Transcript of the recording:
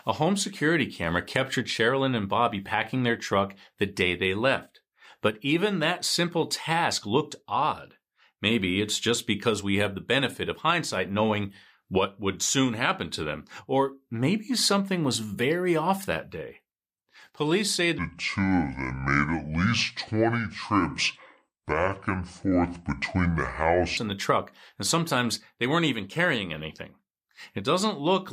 A home security camera captured Sherilynn and Bobby packing their truck the day they left. But even that simple task looked odd. Maybe it's just because we have the benefit of hindsight knowing what would soon happen to them. Or maybe something was very off that day. Police say the two of them made at least 20 trips back and forth between the house and the truck, and sometimes they weren't even carrying anything. It doesn't look